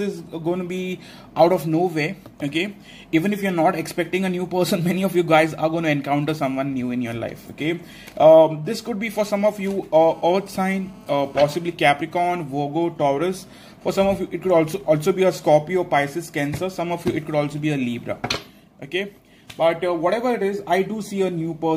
is going to be out of nowhere okay even if you're not expecting a new person many of you guys are going to encounter someone new in your life okay um, this could be for some of you uh, earth sign uh, possibly capricorn virgo taurus for some of you it could also also be a scorpio pisces cancer some of you it could also be a libra okay but uh, whatever it is i do see a new